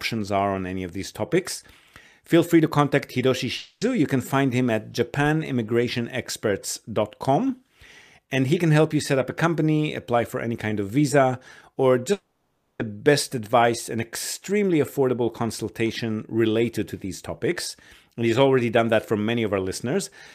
options are on any of these topics, feel free to contact Hiroshi Shimizu. You can find him at japanimmigrationexperts.com and he can help you set up a company, apply for any kind of visa, or just best advice and extremely affordable consultation related to these topics. And he's already done that for many of our listeners.